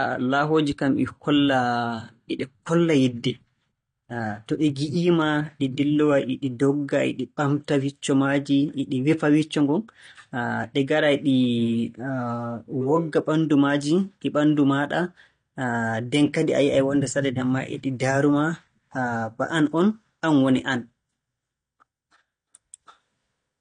mi wona suka haa ngeen- haa timmoode ngeendam, walla mi wona mawɗo haa timmoode ngeendam am. Sukaaku naa a y'ii, e ɗum weli, ammaa sukaaku naa a yi'i, ɗum welaa, ngam Allah fiiji ɗuuɗɗi a anndaaɗi. Ndikka mo wona dow mawɗo on, haala donngal non, hannde mi ywanee nga'al, jaango mi rootira-ngal, e ko nanndi non, walaa ko saɗata. Accu sukaaku ɗumɗon.